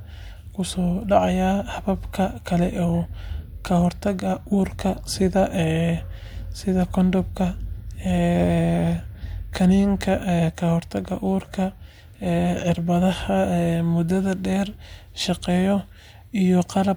ku soo dhacaya hababka kale ee ka hortagga uurka sida kondhomka, kaniiniga ka hortagga uurka, cirbadaha muddada dheer shaqeeya, iyo qalabka